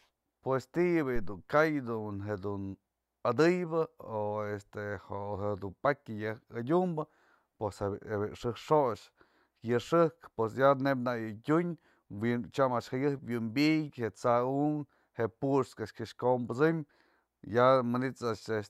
Pues ti'i bi'i yë du ka'ay du jedun adëybë o este jedun pakya yëjk adyumbë pues je bi'i xëjk xo'ox, yë xëjk pues ya neyb nak yë tyun, tyam a'ax jëyë'ëp wi'inpyë, je t'sa'a unkë, jë puxkë a'ax kyëx konbët'sëm, ya manit a'ax